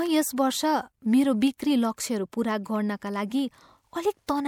यस वर्ष मेरो बिक्री लक्ष्यहरू पुरा गर्नाका लागि अलिक